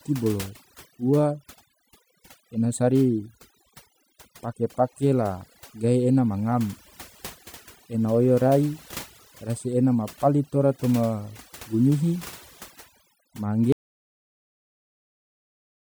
bolo ua ena sari pake pake la gahe ena ma ngam ena oyo rai rasi ena mapali tora toma gunyuhi manggena